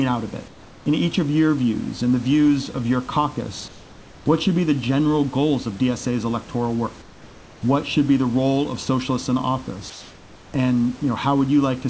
out a bit. In each of your views and the views of your caucus, what should be the general goals of DSA's electoral work? What should be the role of socialists in office? And you know, how would you like to